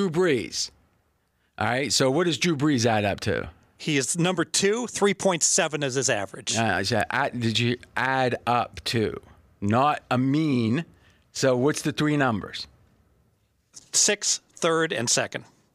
Brees. All right, so what does Drew Brees add up to? He is number two, 3.7 is his average. Uh, so add, did you add up to? Not a mean. So what's the three numbers? Six, third, and second.